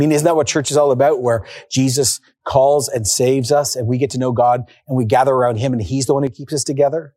mean, isn't that what church is all about, where Jesus calls and saves us and we get to know God and we gather around Him and He's the one who keeps us together?